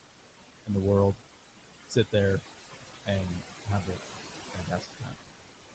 in the world, sit there and have a fantastic time.